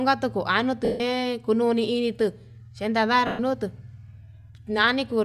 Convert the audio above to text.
tuu anu tuu ye'e kununi initu xhen ndadaru nutuu nani